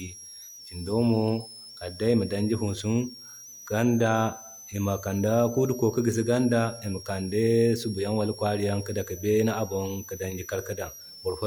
Kindo mo kadday ima danji funsu ganda ima kande kuudiko ka gisi ganda, ima kande subuyan wala kwariyaŋ ki dake bene a bon ki danji kar ki dan, boro